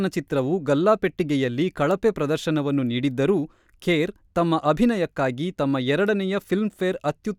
ಚಲನಚಿತ್ರವು ಗಲ್ಲಾಪೆಟ್ಟಿಗೆಯಲ್ಲಿ ಕಳಪೆ ಪ್ರದರ್ಶನವನ್ನು ನೀಡಿದ್ದರೂ, ಖೇರ್ ತಮ್ಮ ಅಭಿನಯಕ್ಕಾಗಿ ತಮ್ಮ ಎರಡನೆಯ ಫಿಲ್ಮ್‌ಫೇರ್ ಅತ್ಯುತ್ತಮ